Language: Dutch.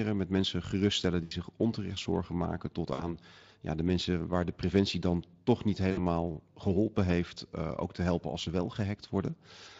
met mensen geruststellen zich onterecht zorgen maken, tot ja, de mensen waar de preventie dan toch niet helemaal geholpen heeft, eh, ook te helpen als ze wel gehackt worden.